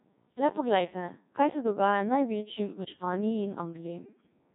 Le poglejte, kaj se dogaja največjim v Španiji in Angliji.